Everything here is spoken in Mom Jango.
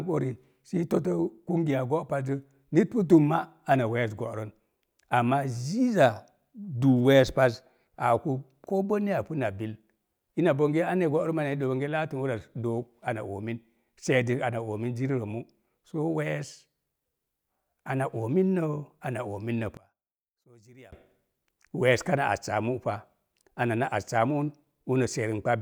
ori sə i todə kungiyaa go̱'pazzə, nit pu tumma sə we̱e̱s go̱'rə, amma zuza duu we̱e̱s paz a oku koo bonneya puna bil. Ina anni go̱'rəmya? I dook bonge laatən ura az, dook ana oomin, seedək ana oomin ziri rə mu, soo we̱e̱s ana oominnə, ana oomin nə pa. Soo ziir am, we̱e̱s kana assa mu'pa. ana na assaa mu'un uno serumkpa